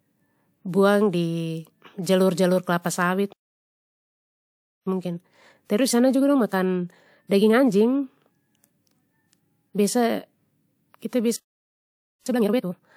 buang di jalur jalur kelapa sawit mungkin, terus sana juga dong makan daging anjing. Biasa, kita biasa bilang rw tu,